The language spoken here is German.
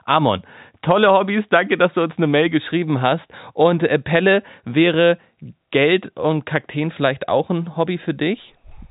Amon, tolle Hobbys, danke, dass du uns eine Mail geschrieben hast. Und äh, Pelle, wäre Geld und Kakteen vielleicht auch ein Hobby für dich?